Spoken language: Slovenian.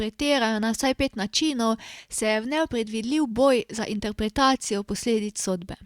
interpretirajo na vsaj pet načinov, se je vnel predvidljiv boj za interpretacijo posledic sodbe.